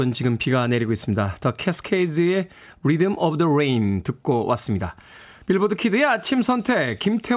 지금 비가 내리고 있습니다. 더 캐스케이즈의 Rhythm of the Rain 듣고 왔습니다. 빌보드 키드의 아침 선택 김태훈의